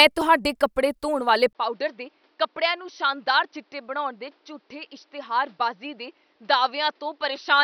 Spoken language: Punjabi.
ਤੁਹਾਡੇ ਕੱਪੜੇ ਧੋਣ ਵਾਲੇ ਪਾਊਡਰ ਦੇ ਕਪੜਿਆਂ ਨੂੰ ਸ਼ਾਨਦਾਰ ਚਿੱਟੇ ਬਣਾਉਣ ਦੇ ਝੂਠੇ ਇਸ਼ਤਿਹਾਰਬਾਜ਼ੀ ਦੇ ਦਾਅਵਿਆਂ ਤੋਂ ਪਰੇਸ਼ਾਨ